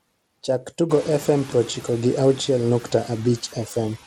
chak tugo f.m. proochiko gi auchiel nukta abich f.m